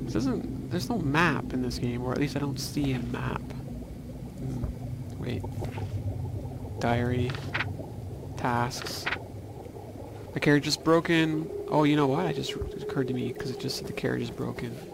This isn't there's no map in this game, or at least I don't see a map. Hmm. wait. Diary. Tasks. The carriage is broken. Oh, you know what? I just occurred to me because it just said the carriage is broken.